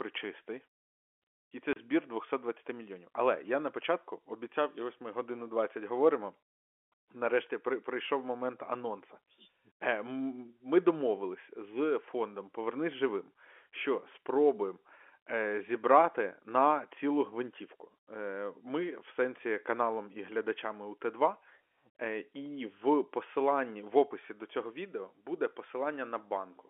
причистий. І це збір 220 мільйонів. Але я на початку обіцяв, і ось ми годину 20 говоримо. Нарешті прийшов момент анонса. Ми домовились з фондом Повернись живим, що спробуємо зібрати на цілу гвинтівку. Ми в сенсі каналом і глядачами у Т2 Е, і в посиланні в описі до цього відео буде посилання на банку,